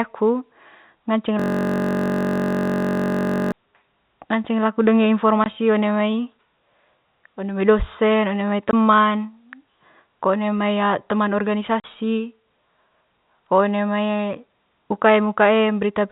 ngaceng informasi one mai dosen one mai teman ko one mai teman organisasi ko one mai ukm, brita